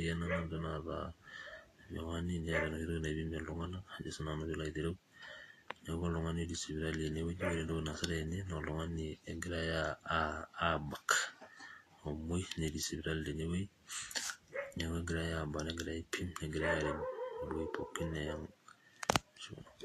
enoshi toki naipimie ltunganak neaku oltungani otii sipitali na oltungani egirai abak omoi netii sipitali tenewoi negirai abak negirai aipim tenewueji pookin neya, Ashe ol'